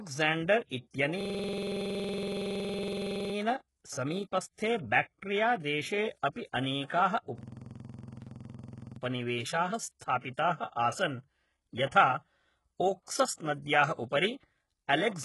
Alexander इत्यनेन, समीपस्थे बैक्ट्रियादेशे अपि अनेकाः उपनिवेशाः स्थापिताः आसन्, यथा ओक्सस्नद्याः उपरि